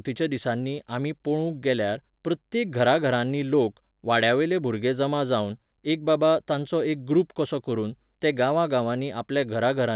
चवथीच्या दिसांनी आमी पळोवूंक गेल्यार, प्रत्येक घराघरांनीं लोक, वाड्यावेले भुरगे जमा जावन, एक बाबा, तांचो एक ग्रूप कसो करून, ते गांवागांवांनी आपल्या घराघरांनी